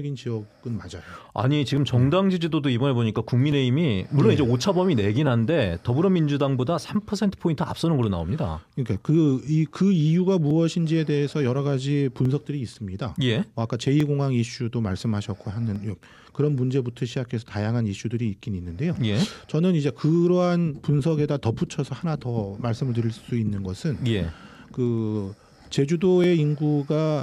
지역은 맞아요. 아니 지금 정당 지지도도 이번에 보니까 국민의힘이 물론 네. 이제 오차범위 내긴 한데 더불어민주당보다 3% 포인트 앞서는 걸로 나옵니다. 그러니까 그이그 그 이유가 무엇인지에 대해서 여러 가지 분석들이 있습니다. 예. 뭐 아까 제2공항 이슈도 말씀하셨고 하는 그런 문제부터 시작해서 다양한 이슈들이 있긴 있는데요. 예. 저는 이제 그러한 분석에다 덧붙여서 하나 더 말씀을 드릴 수 있는 것은 예. 그 제주도의 인구가